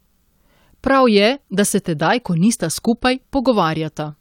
Prav je, da se tedaj, ko nista skupaj, pogovarjata.